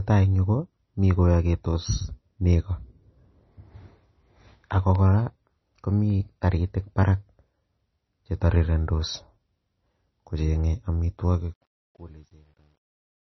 tai en yuukomi koyoketos negoo, ak kora komi toriitiik barak Che tirirendos kochenge amitwogiik kou olechengdoi